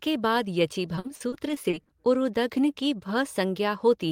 बाद यचिभम् सूत्र से ऊरुदघ्न की भ संज्ञा होती